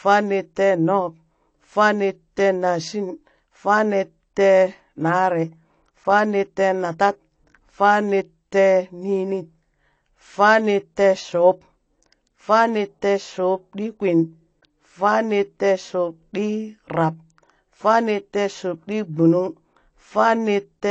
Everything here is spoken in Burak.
faanetteenub, faanetteenashin, faanetteenare, faanetteenatat, faanetteeninit, faanetteeshub, faanetteeshubɗikwin, faanetteeshubɗirab, faanetteeshubɗigbunung,